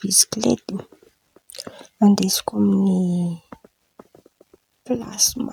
biskilety, andesiko plasy